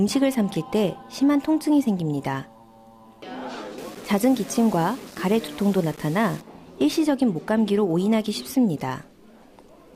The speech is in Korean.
음식을 삼킬 때 심한 통증이 생깁니다. 잦은 기침과 가래 두통도 나타나 일시적인 목감기로 오인하기 쉽습니다.